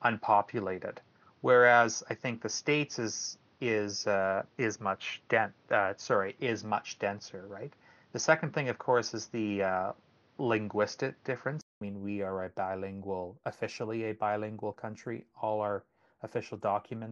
unpopulated. Whereas I think the States is is uh, is much den uh, sorry is much denser, right? The second thing, of course, is the uh, linguistic difference. I mean, we are a bilingual, officially a bilingual country. All our official documents